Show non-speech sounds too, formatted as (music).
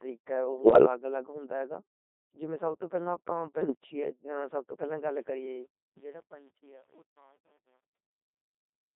طریقہ اوہ الّگ الّگ ہوندا ہے۔ سب توں پہلاں (hesitation) اوہ تھاں چن دینے کتھے